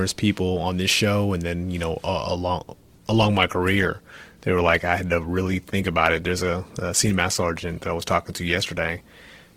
people on this show, and then you know uh, along along my career, they were like, I had to really think about it. There's a, a senior mass sergeant that I was talking to yesterday,